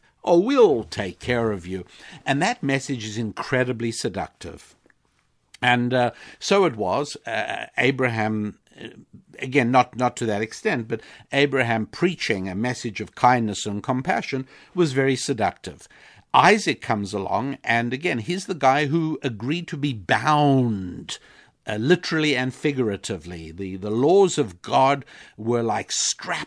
or we'll take care of you. And that message is incredibly seductive. And uh, so it was. Uh, Abraham, uh, again, not, not to that extent, but Abraham preaching a message of kindness and compassion was very seductive. Isaac comes along, and again, he's the guy who agreed to be bound uh, literally and figuratively. The, the laws of God were like straps